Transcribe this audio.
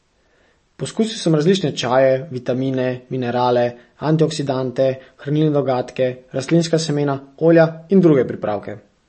Poskusil sem različne čaje, vitamine, minerale, antioksidante, hranilne dodatke, rastlinska semena, olja in druge pripravke.